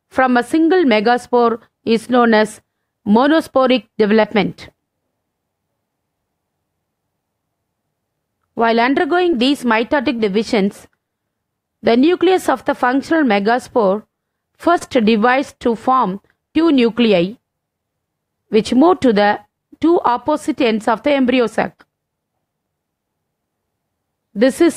from a single megaspore is known as monosporic development. While undergoing these mitotic divisions, the nucleus of the functional megaspore first divides to form two nuclei which move to the two opposite ends of the embryo sac. This is